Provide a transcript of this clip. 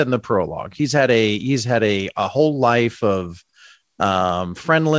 in the prologue he's had a he's had a, a whole life of um, friendless